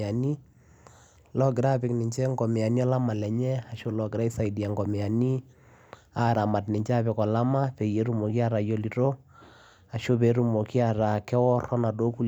logira aapik ninche ngomiani olchaba lenye arashu oogira aisaidia ngomiani aaramat ninche aapik olama pee etumoki aatayioloito ashu pee etumoki ataa keorr onaduo kulie